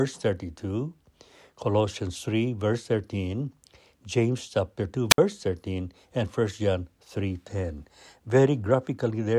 verse 32, Colossians 3, verse 13, James chapter 2 verse 13 and 1 John 3:10. Very graphically there